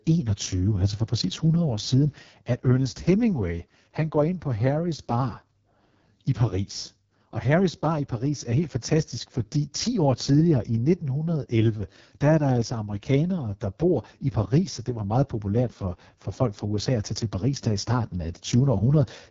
21, altså for præcis 100 år siden, at Ernest Hemingway, han går ind på Harry's Bar i Paris. Og Harry's Bar i Paris er helt fantastisk, fordi 10 år tidligere i 1911, der er der altså amerikanere, der bor i Paris, og det var meget populært for, for folk fra USA at tage til Paris der i starten af det 20. århundrede